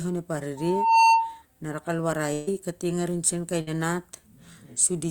onep arere, na arakal warai kating arinsen kai nanat su dit